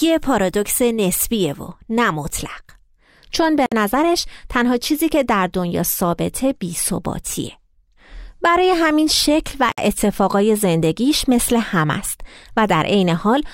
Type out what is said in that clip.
یه پارادوکس نسبیه و نه مطلق چون به نظرش تنها چیزی که در دنیا ثابته بی ثباتیه. برای همین شکل و اتفاقای زندگیش مثل هم است و در عین حال